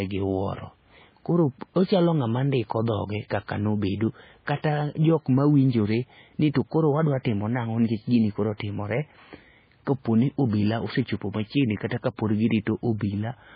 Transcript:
gi wuoro koro ochalo ng'ama ndiko dhoge kaka nobedo kata jok mawinjore ni koro wadwa timo nang'o nikech gini koro otimore kopo ni obilaosechopo machiegni kata kapod girito obila